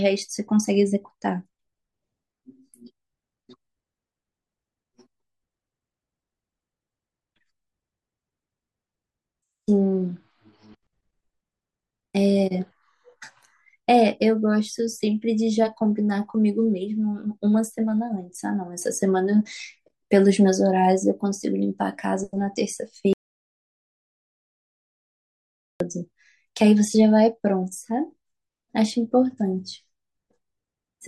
resto você consegue executar. Sim. É, eu gosto sempre de já combinar comigo mesmo uma semana antes. Ah, não, essa semana pelos meus horários eu consigo limpar a casa na terça-feira. Que aí você já vai pronto, sabe? Acho importante, se